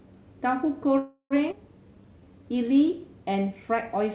Tahu Goreng idly and Fried